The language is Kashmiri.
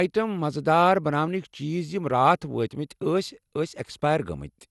آیٹم مزٕدار بناونٕکۍ چیٖزیِم راتھ وٲتمٕتۍ ٲسۍ، ٲسۍ ایٚکسپایر گٔمٕتۍ